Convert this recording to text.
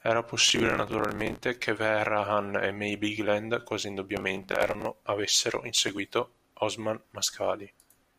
Era possibile, naturalmente, che Vehrehan e May Bigland, quali indubbiamente erano, avessero inseguito Osman Mascali.